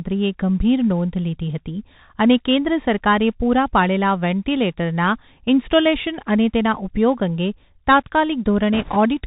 ગંભીર નોંધ લીધી હતી અને કેન્દ્ર સરકારે પૂરા પાડેલા વેન્ટિલેટરના ઇન્સ્ટોલેશન અને તેના ઉપયોગ અંગે તાત્કાલિક ધોરણે ઓડીટ